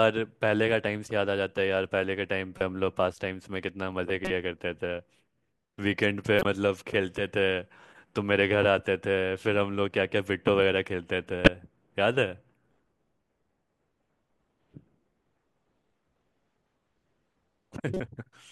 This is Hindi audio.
पहले का टाइम्स याद आ जाता है यार पहले के टाइम पे हम लोग पास टाइम्स में कितना मज़े किया करते थे वीकेंड पे मतलब खेलते थे तुम मेरे घर आते थे फिर हम लोग क्या क्या पिट्टो वगैरह खेलते थे याद है